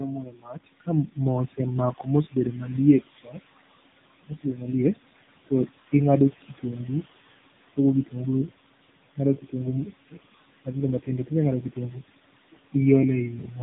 moo e mach. Ka moo osemako mobedo maliet cha, osebedo maliet to ing'ado kitungu, ipogo kitungu, ingado kitungu matindo matindo. Kiseng'ado kitungu tiolo ei